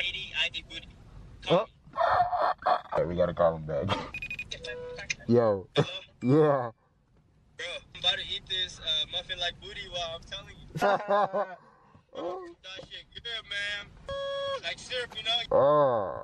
ID booty. Oh. we gotta call him back. Yo. Hello? Yeah about to eat this uh, muffin like booty while I'm telling you. Oh, oh. that shit good, man. Like syrup, you know? Oh.